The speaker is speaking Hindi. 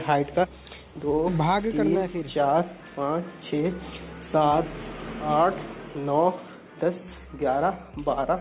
हाइट का दो भाग करना है फिर चार पाँच छ सात आठ नौ दस ग्यारह बारह